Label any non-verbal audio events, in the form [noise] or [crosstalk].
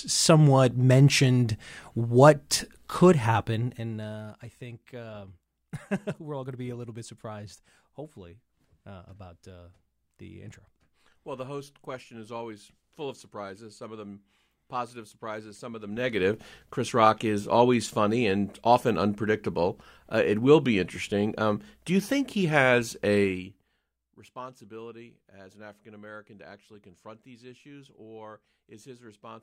some somewhat mentioned what could happen, and uh, I think uh, [laughs] we're all going to be a little bit surprised, hopefully, uh, about uh, the intro. Well, the host question is always full of surprises. Some of them positive surprises, some of them negative. Chris Rock is always funny and often unpredictable. Uh, it will be interesting. Um, do you think he has a responsibility as an African American to actually confront these issues, or is his